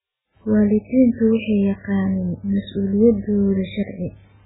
Waalidiintu waxay yaqaaniin mas'uuliyadooda sharci.